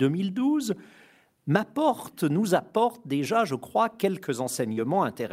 2012, nous apporte déjà, je crois, quelques enseignements